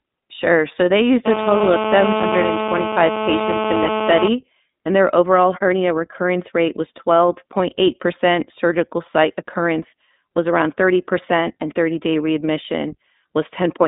Sure. So, they used a total of 725 patients in this study and their overall hernia recurrence rate was 12.8%. Surgical site occurrence was around 30%, and 30 day readmission was